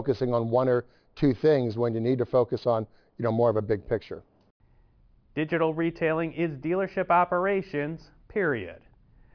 focusing on one or two things when you need to focus on, you know, more of a big picture. Digital retailing is dealership operations, period.